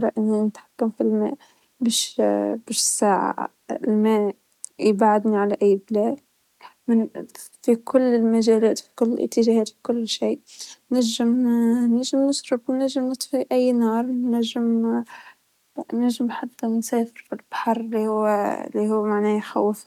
النار جوية